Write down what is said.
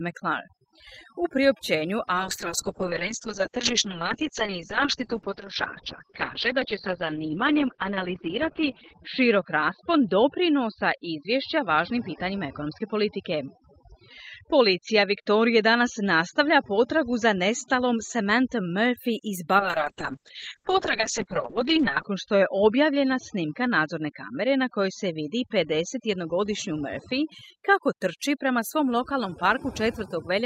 McLaren. U priopćenju Australsko povjerenstvo za tržišno natjecanje i zaštitu potrošača kaže da će sa zanimanjem analizirati širok raspon doprinosa izvješća važnim pitanjima ekonomske politike. Policija Viktorije danas nastavlja potragu za nestalom Samantha Murphy iz Balarata. Potraga se provodi nakon što je objavljena snimka nadzorne kamere na kojoj se vidi 51-godišnju Murphy kako trči prema svom lokalnom parku 4.